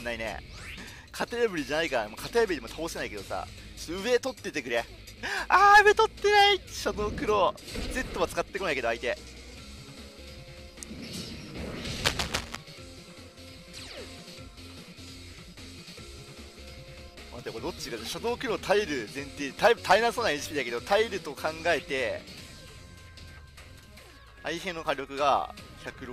んないね型破りじゃないからもう型破りでも倒せないけどさちょっと上取っててくれあー上取ってないシャドウクロー Z は使ってこないけど相手ってこれどっちか初動キルを耐える前提耐耐えなそうな HP だけど耐えると考えて相変の火力が